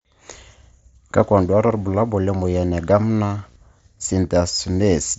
Kakwa nduat wobulabul lemoyian e Gamma cystathionase